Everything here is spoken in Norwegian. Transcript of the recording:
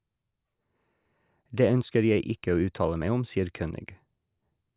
- Det ønsker jeg ikke å uttale meg om, sier Kønig.